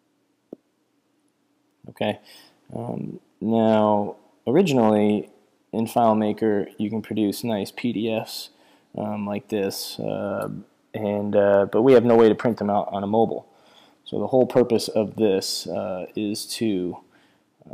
okay, um, now originally in FileMaker you can produce nice PDFs um, like this, uh, and uh, but we have no way to print them out on a mobile. So the whole purpose of this uh, is to